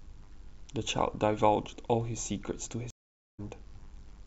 the child divulged all his secrets to his friend